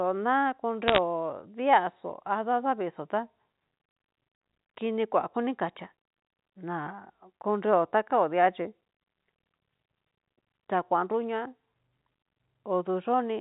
na konreo di'axó ha dadavii xó, ta kini kua koni kachia na koreo ta kao di'a chí xa kuan nruñoá oduyó ni